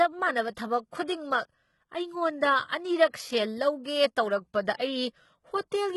ꯆꯞ ꯃꯥꯟꯅꯕ ꯊꯕꯛ ꯑꯗꯨꯒꯤꯗꯃꯛ ꯑꯩꯉꯣꯟꯗ ꯑꯅꯤꯔꯛ ꯁꯦꯜ ꯂꯧꯒꯦ ꯇꯧꯔꯛꯄꯗ ꯑꯩ ꯍꯣꯇꯦꯜꯒꯤ